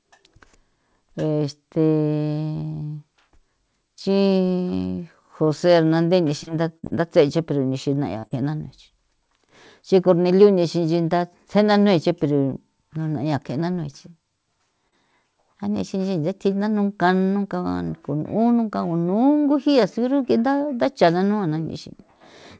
este chi jose hernande nixin nda ndatse nche pero nixe na yake nane xi corneliu nixin nchi nda tsena nue che pero nuna 'ia ke na n'ue che a nexin nchi thetina nunka nunka ni ko n'on nunca gunu ngujia surge nda ndacha nanua na ng'ixi